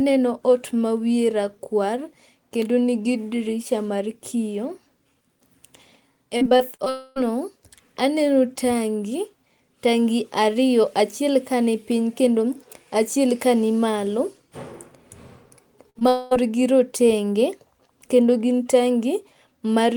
aneno ot mawiye rakwar kendo nigi dirisha mar kiyo. E bath odno, aneno tangi, tangi ariyo, achiel kanipiny kendo achiel kani malo, ma korgi rotenge kendo gin tangi mar